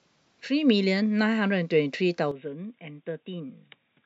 three million nine hundred and twenty three thousand and thirteen